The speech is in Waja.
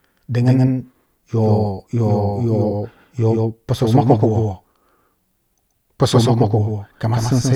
dingin yo psiu wu ma kogu wo kama sinsei